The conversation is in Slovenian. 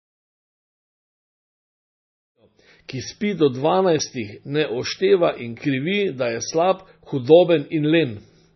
na primer sina s shizofrenijo, ki spi do dvanajstih, ne ošteva in krivi, da je slab, hudoben in len.